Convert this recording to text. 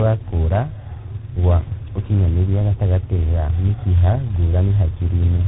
nĩ kũra gwa ũkinyanĩria gatagatĩ ga mĩkiha ngũrani hakiri-inĩ